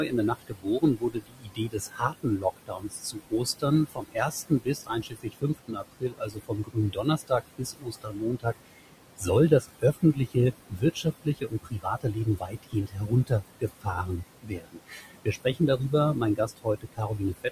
in der Nacht geboren wurde die Idee des harten Lockdowns zu Ostern vom 1. bis einschließlich 5. April, also vom grünen Donnerstag bis Ostermontag soll das öffentliche, wirtschaftliche und private Leben weitgehend heruntergefahren werden. Wir sprechen darüber, mein Gast heute Caroline Fetscher